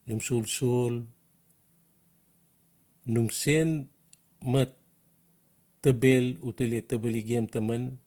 num solsol num san mat table uta le tabali gem taman